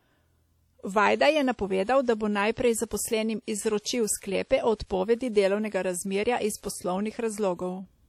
Vajda je napovedal, da bo najprej zaposlenim izročil sklepe o odpovedi delovnega razmerja iz poslovnih razlogov.